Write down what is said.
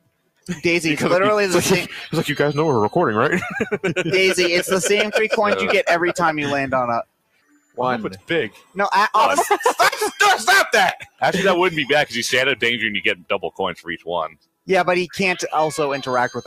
Daisy, literally the same. it's like you guys know we're recording, right? Daisy, it's the same three coins you get every time you land on a. One. It's big. No, I, oh, stop, stop, stop that! Actually, that wouldn't be bad because you stand up, danger and you get double coins for each one. Yeah, but he can't also interact with